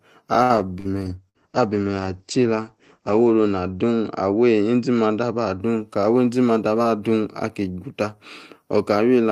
abi menyi abi menye achiela awa enzi mande aba dun. Ka wa enzi mande aba adun aki juta. Oka wi yela